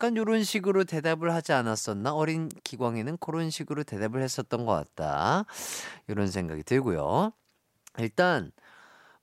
요런 식으로 대답을 하지 않았었나 어린 기광에는 그런 식으로 대답을 했었던 것 같다 요런 생각이 들고요 일단